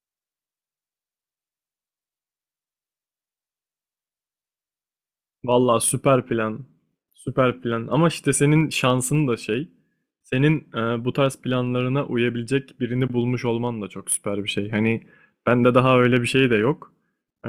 Valla süper plan. Süper plan. Ama işte senin şansın da şey. Senin e, bu tarz planlarına uyabilecek birini bulmuş olman da çok süper bir şey. Hani bende daha öyle bir şey de yok.